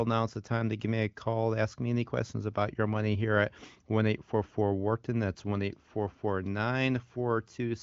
Now it's the time to give me a call. Ask me any questions about your money here at 1 844 Wharton. That's 1 844